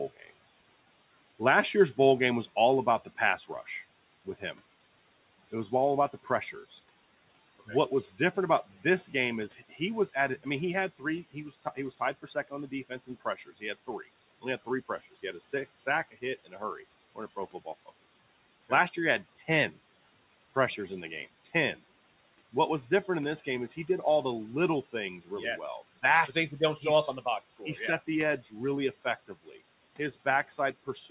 game. Last year's bowl game was all about the pass rush with him. It was all about the pressures. Right. What was different about this game is he was at it. I mean, he had three. He was t- he was tied for second on the defense in pressures. He had three. Only had three pressures. He had a sack, a hit, and a hurry, according to Pro Football Focus. Okay. Last year, he had 10 pressures in the game. 10. What was different in this game is he did all the little things really yes. well. That's the things that don't show up on the box score. He yeah. set the edge really effectively. His backside pursuit